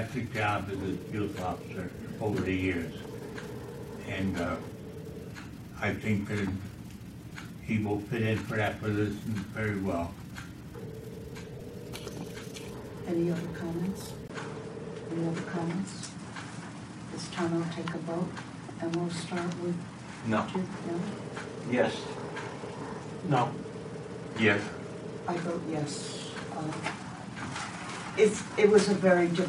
job as a youth officer over the years. And uh, I think that he will fit in for that position very well. Any other comments? comments? This time I'll take a vote, and we'll start with. No. Jim. No? Yes. No. Yes. I vote yes. Uh, It's, it was a very